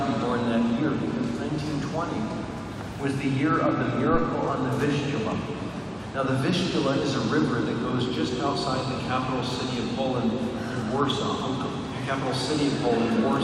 be born that year because 1920 was the year of the miracle on the Vistula. Now the Vistula is a river that goes just outside the capital city of Poland in Warsaw, the capital city of Poland,